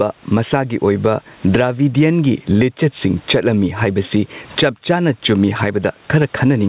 ꯃꯁꯥꯒꯤ ꯑꯣꯏꯕ ꯗ꯭ꯔꯥꯕꯤꯗ꯭ꯌꯟꯒꯤ ꯂꯤꯆꯠꯁꯤꯡ ꯆꯠꯂꯝꯃꯤ ꯍꯥꯏꯕꯁꯤ ꯆꯞ ꯆꯥꯟꯅ ꯆꯨꯝꯝꯤ ꯍꯥꯏꯕꯗ ꯈꯔ ꯈꯟꯅꯅꯤꯡꯉꯥꯏ